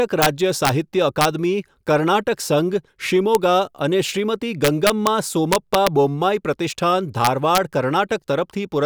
રાજ્ય સાહિત્ય અકાદમી, કર્ણાટક સંઘ, શિમોગા અને શ્રીમતી ગંગામ્મા સોમપ્પા બોમ્માઈ પ્રતિષ્ઠાન, ધારવાડ, કર્ણાટક તરફથી